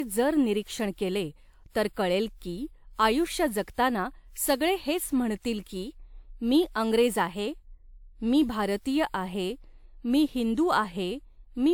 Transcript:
जर निरीक्षण केले तर कऴेल कि आयुष्य जगताना सगळे हेच म्हणतील कि मी अंग्रेज आहे मी भारतीय आहे मी हिंदु आहे मी